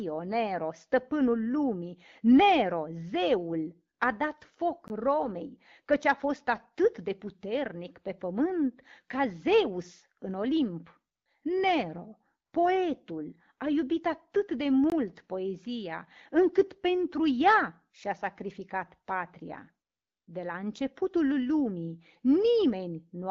Nero, stăpânul lumii, Nero, zeul, a dat foc Romei, căci a fost atât de puternic pe pământ ca Zeus în Olimp. Nero, poetul, a iubit atât de mult poezia, încât pentru ea și-a sacrificat patria. De la începutul lumii, nimeni nu